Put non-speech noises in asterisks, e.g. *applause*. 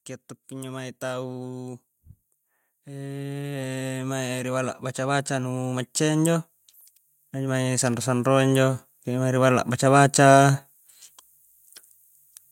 keo' to ki injo mae tau *hesitation* mae ri balla a'baca-baca nu maccayya injo mae sanro-sanroa injo kunjo mae ri balla a'baca-baca